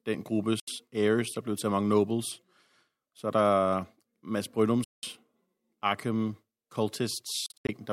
den gruppes Ares, der blev til Among Nobles. Så er der Mads Brynums Arkham Cultists ting, der